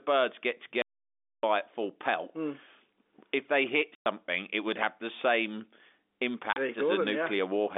birds get together fly at full pelt, mm. if they hit something, it would have the same impact as a then, nuclear yeah. warhead.